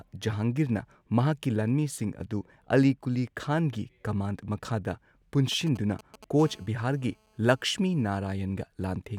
ꯖꯍꯥꯡꯒꯤꯔꯅ ꯃꯍꯥꯛꯀꯤ ꯂꯥꯟꯃꯤꯁꯤꯡ ꯑꯗꯨ ꯑꯂꯤ ꯀꯨꯂꯤ ꯈꯥꯟꯒꯤ ꯀꯝꯃꯥꯟꯗ ꯃꯈꯥꯗ ꯄꯨꯟꯁꯤꯟꯗꯨꯅ ꯀꯣꯆ ꯕꯤꯍꯥꯔꯒꯤ ꯂꯛꯁꯃꯤ ꯅꯥꯔꯥꯌꯟꯒ ꯂꯥꯟꯊꯦꯡꯅꯈꯤ꯫